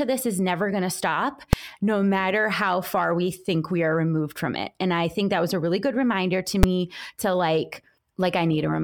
this is never going to stop, no matter how far we think we are removed from it. And I think that was a really good reminder to me to like, like I need a